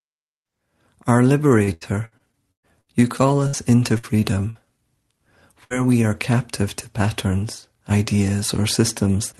Our liberator, you call us into freedom, where we are captive to patterns, ideas, or systems